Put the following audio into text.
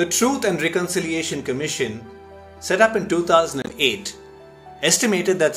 The Truth and Reconciliation Commission, set up in 2008, estimated that